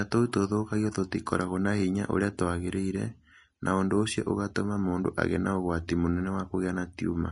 tũu tũthũũkagio tũtikoragwo na hinya ũrĩa twaagĩrĩire, na ũndũ ũcio ũgatũma mũndũ agĩe na ũgwati mũnene wa kũgĩa na tumor.